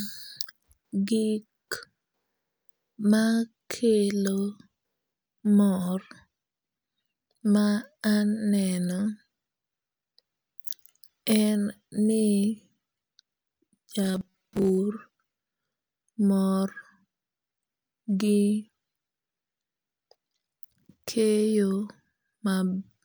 Gik makelo mor ma aneno en ni japur mor gi keyo